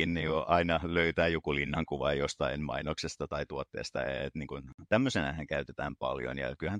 niin aina löytää joku linnankuva jostain mainoksesta tai tuotteesta. Et niin kun, tämmöisenähän käytetään paljon ja kyllähän